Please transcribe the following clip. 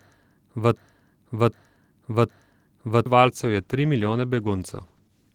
prebivalcev, je tri milijone beguncev.